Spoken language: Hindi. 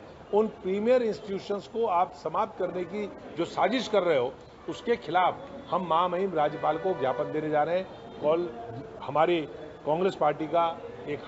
हैं उन प्रीमियर इंस्टीट्यूशंस को आप समाप्त करने की जो साजिश कर रहे हो उसके खिलाफ हम महामहिम राज्यपाल को ज्ञापन देने जा रहे हैं कॉल हमारी कांग्रेस पार्टी का एक